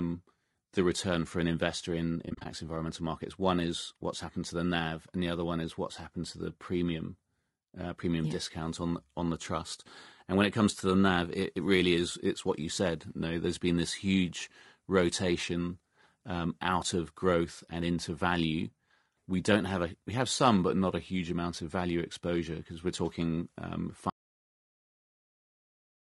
um, the return for an investor in Impax environmental markets. One is what's happened to the NAV, and the other one is what's happened to the premium uh, premium yeah. discount on on the trust. And when it comes to the NAV, it, it really is it's what you said. You no, know, there's been this huge rotation um, out of growth and into value. We don't have a we have some, but not a huge amount of value exposure because we're talking um,